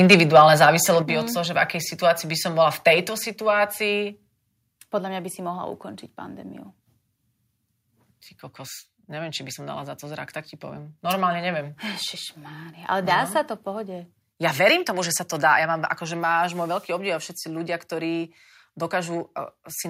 individuálne záviselo by mm. od mhm. toho, že v akej situácii by som bola v tejto situácii. Podľa mňa by si mohla ukončiť pandémiu. Ty kokos. Neviem, či by som dala za to zrak, tak ti poviem. Normálne neviem. Ježišmári, ale dá no. sa to, pohode. Ja verím tomu, že sa to dá. Ja mám, akože máš môj veľký obdiv a všetci ľudia, ktorí dokážu e, si